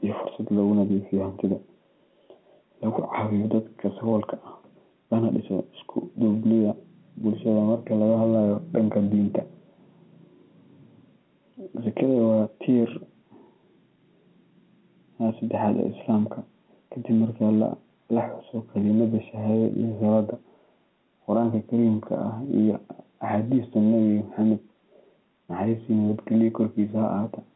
iyo fursad lagu nadiifiyo hantida, lagu caawiyo dadka saboolka ah, lana dhiso isku-duubnida bulshada. Marka laga hadlayo dhanka diinta, zakada waa tiirka saddexaad ee Islaamka, kaddib marka la xuso kalimadda shahaadada iyo salaadda. Qur’aanka Kariimka ah iyo axaadiista Nebi Muxammad (NNKH)